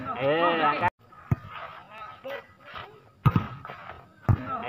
Eh,